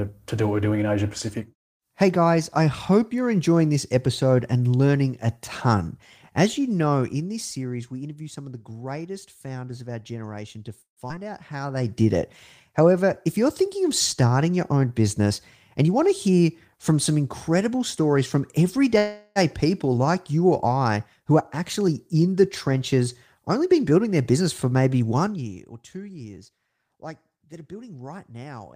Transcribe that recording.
to do what we're doing in Asia Pacific. Hey guys, I hope you're enjoying this episode and learning a ton. As you know, in this series, we interview some of the greatest founders of our generation to find out how they did it. However, if you're thinking of starting your own business and you want to hear from some incredible stories from everyday people like you or I who are actually in the trenches, only been building their business for maybe one year or two years, like that are building right now